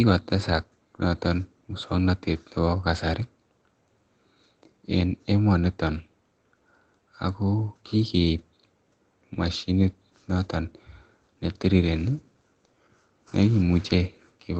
kikotesak mukswanotet nebo kasari en emoniton ago , ako kikeib mashinit noton netiriereni , negimuche